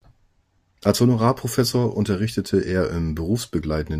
Als Honorarprofessor unterrichtete er im berufsbegleitenden